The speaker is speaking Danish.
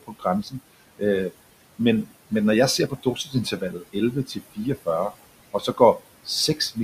på grænsen. Øh, men, men når jeg ser på dosisintervallet 11 til 44, og så går 6